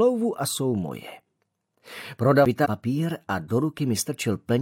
smlouvu a jsou moje. Prodavač vytáhl papír a do ruky mi strčil